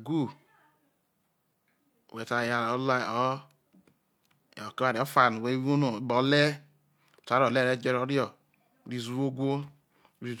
egu whe ta re ye ro lau or eware ofa no whe wo no ekpa ole whe ta ro ote je ro rio iziwo ogwo re iziwo